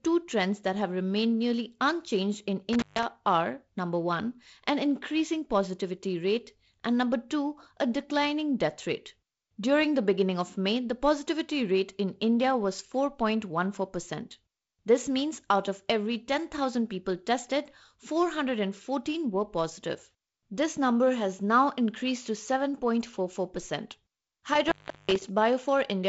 two trends that have remained nearly unchanged in India are number one, an increasing positivity rate, and number two, a declining death rate. During the beginning of May, the positivity rate in India was 4.14%. This means out of every 10,000 people tested, 414 were positive. This number has now increased to 7.44%. Biophore India